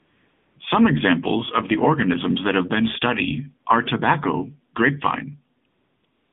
Some examples of the organisms that have been study are Tobacco, grapevine.